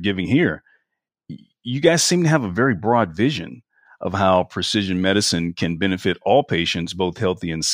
giving here, you guys seem to have a very broad vision of how precision medicine can benefit all patients, both healthy and